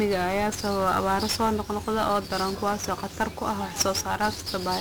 ah ayaa sababa abaaro soo noqnoqda oo daran, kuwaas oo khatar ku ah wax soo saarka